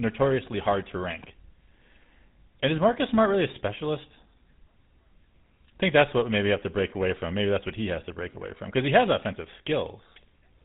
notoriously hard to rank." And is Marcus Smart really a specialist? I think that's what maybe have to break away from. Maybe that's what he has to break away from because he has offensive skills.